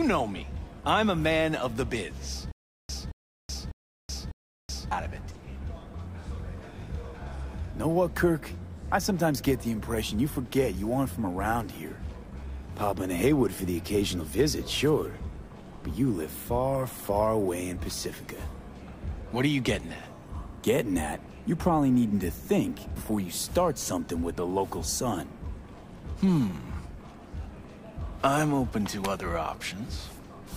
know me. I'm a man of the biz. out of it. Know what, Kirk? I sometimes get the impression you forget you aren't from around here. Pop in Heywood for the occasional visit, sure. But you live far, far away in Pacifica. What are you getting at? Getting at you're probably needing to think before you start something with the local sun. Hmm. I'm open to other options.